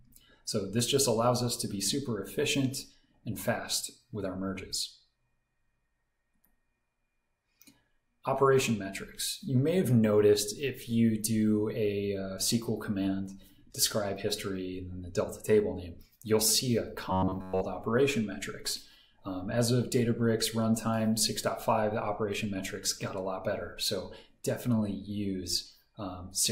So this just allows us to be super efficient and fast with our merges. operation metrics. You may have noticed if you do a uh, SQL command, describe history, and then the delta table name, you'll see a column called operation metrics. Um, as of Databricks runtime 6.5, the operation metrics got a lot better. So definitely use um,